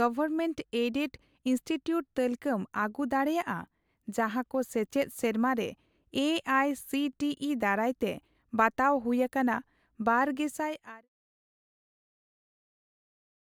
government aided institute ᱛᱟᱹᱞᱠᱟᱹᱢ ᱟᱹᱜᱩ ᱫᱟᱲᱮᱭᱟᱜᱼᱟ ᱡᱟᱦᱟᱸᱠᱚ ᱥᱮᱪᱮᱫ ᱥᱮᱨᱢᱟᱨᱮ A I C T E ᱫᱟᱨᱟᱭᱛᱮ ᱵᱟᱛᱟᱣ ᱦᱩᱭ ᱟᱠᱟᱱᱟ ᱵᱟᱨᱜᱮᱥᱟᱭ ᱟᱨᱮᱜᱮᱞ ᱟᱨᱮᱼᱵᱟᱨᱜᱮᱥᱟᱭᱵᱟᱨᱜᱮᱞ